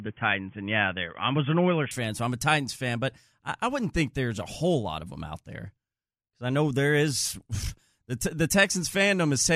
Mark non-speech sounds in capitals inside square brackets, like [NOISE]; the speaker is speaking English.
the Titans, and yeah, there I was an Oilers fan, so I'm a Titans fan, but I, I wouldn't think there's a whole lot of them out there because I know there is. [SIGHS] The, t- the Texans fandom has